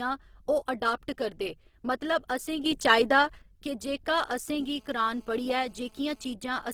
ओह् अडाप्ट करदे मतलब असेंगी चाहिदा केह् जेह्का असेंगी कुरान पढ़ियै जेह्कियां चीजां